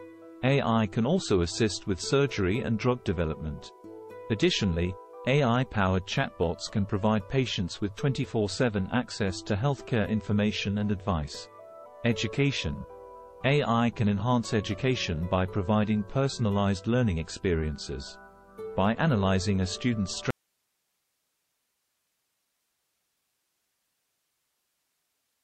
AI can also assist with surgery and drug development. Additionally, AI-powered chatbots can provide patients with 24-7 access to healthcare information and advice. Education AI can enhance education by providing personalized learning experiences. By analyzing a student's strengths